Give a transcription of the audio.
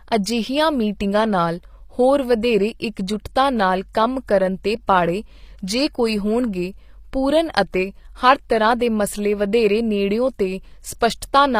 ਅਜਿਹੀਆਂ ਮੀਟਿੰਗਾਂ ਨਾਲ ਹੋਰ ਵਧੇਰੇ ਇਕਜੁੱਟਤਾ ਨਾਲ ਕੰਮ ਕਰਨ ਤੇ ਪਾੜੇ, ਜੇ ਕੋਈ ਹੋਣਗੇ, ਪੂਰਨ ਅਤੇ ਹਰ ਤਰ੍ਹਾਂ ਦੇ ਮਸਲੇ ਵਧੇਰੇ ਨੇੜਿਓਂ ਤੇ ਸਪੱਸ਼ਟਤਾ